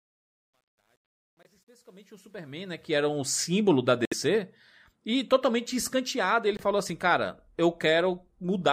de, de qualidade, mas especificamente o Superman, né, que era um símbolo da DC e totalmente escanteado. Ele falou assim, cara, eu quero mudar